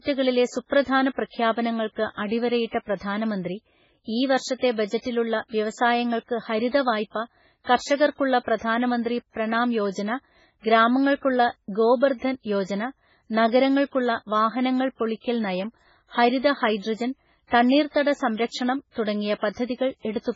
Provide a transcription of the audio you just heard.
ബജറ്റുകളിലെ സുപ്രധാന പ്രഖ്യാപനങ്ങൾക്ക് അടിവരയിട്ട പ്രധാനമന്ത്രി, ഈ വർഷത്തെ ബജറ്റിലുള്ള വ്യവസായങ്ങൾക്കു ഹരിതവായ്പ, കർഷകർക്കുള്ള പ്രധാനമന്ത്രി പ്രണാം യോജന, ഗ്രാമങ്ങൾക്കുള്ള ഗോബർധൻ യോജന, നഗരങ്ങൾക്കുള്ള വാഹനങ്ങൾ പൊളിക്കൽ നയം, ഹരിത ഹൈഡ്രജൻ, തണ്ണീർത്തട സംരക്ഷണം തുടങ്ങിയ പദ്ധതികൾ എടുത്തുപറഞ്ഞു.